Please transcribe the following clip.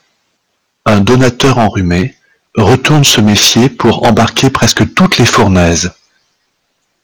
Un donateur enrhumé retourne se méfier pour embarquer presque toutes les fournaises.